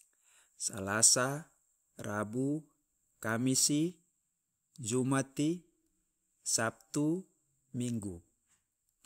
salasa, rabu, kamisi, jumati, sabtu, minggu.